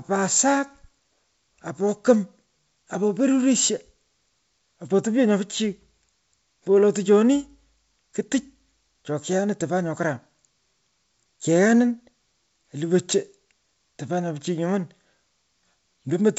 apaasak. apokom. apoperurisho. apa topyo nyo pichiy. oombowolo tichoni ke tich cho keghanin topan nyo karam. keghanin oluwan cho topan nyom pichiy nyoman. ndomo